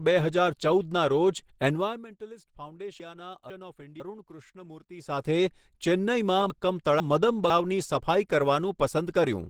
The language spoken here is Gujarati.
બે હજાર ચૌદના રોજ એન્વાયર્નમેન્ટલિસ્ટ ફાઉન્ડેશન ઓફ ઈન્ડિયાના અરુણ કૃષ્ણમૂર્તિ સાથે ચેન્નઈમાં મદમબક્કમ તળાવની સફાઈ કરવાનું પસંદ કર્યું.